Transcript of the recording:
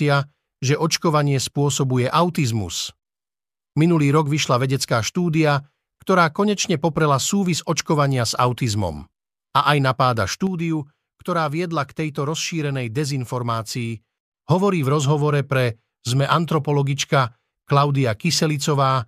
že očkovanie spôsobuje autizmus. Minulý rok vyšla vedecká štúdia, ktorá konečne poprela súvis očkovania s autizmom. A aj napáda štúdiu, ktorá viedla k tejto rozšírenej dezinformácii, hovorí v rozhovore pre sme antropologička Klaudia Kiselicová,